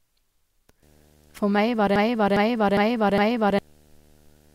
- For meg var det